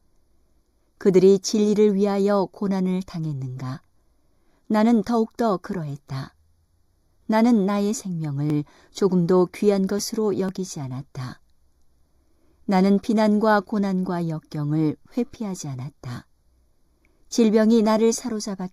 그들이 진리를 위하여 고난을 당했는가? 나는 더욱더 그러했다. 나는 나의 생명을 조금도 귀한 것으로 여기지 않았다. 나는 비난과 고난과 역경을 회피하지 않았다. 질병이 나를 사로잡았기